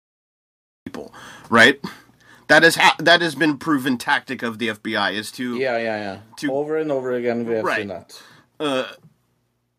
to people, right? That is ha- that has been proven tactic of the FBI is to yeah yeah yeah to, over and over again we have right. seen that. Uh,